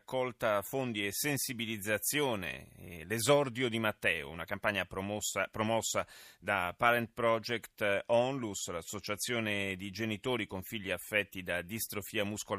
raccolta fondi e sensibilizzazione L'esordio di Matteo, una campagna promossa, promossa da Parent Project Onlus, l'associazione di genitori con figli affetti da distrofia muscolare